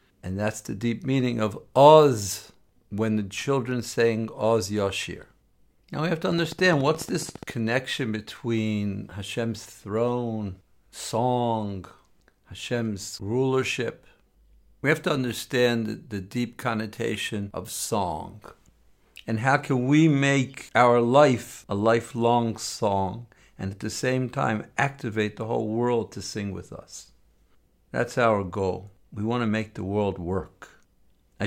And that's the deep meaning of Oz when the children sang Oz Yashir. Now we have to understand what's this connection between Hashem's throne, song, Hashem's rulership, we have to understand the deep connotation of song. And how can we make our life a lifelong song and at the same time activate the whole world to sing with us? That's our goal. We want to make the world work. I